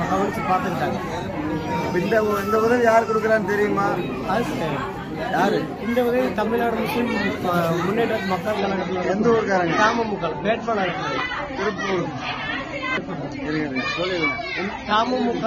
கவனித்து பார்த்துக்கிட்டாங்க இந்த இந்த உதவி யார் கொடுக்குறான்னு தெரியுமா அது யாரு இந்த வகையில் தமிழ்நாடு முஸ்லீம் முன்னேற்ற மக்கள் கழகத்தில் எந்த ஊருக்காரங்க தாமமுக வேட்பாளர் திருப்பூர் சொல்லிடுங்க தாமமுக